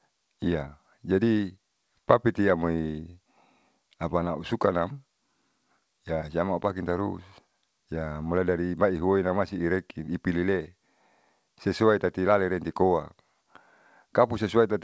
Iya jadi papiti yamoi apana usukunam ya siam aupakin tarus siamulai dari bayi ihounamasireke ipilie sesuai tati lalintekoa kapusesuai